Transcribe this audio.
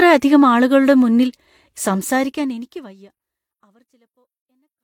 ഇത്രയധികം ആളുകളുടെ മുന്നിൽ സംസാരിക്കാൻ എനിക്ക് വയ്യാ. അവർ ചിലപ്പോ എന്നെ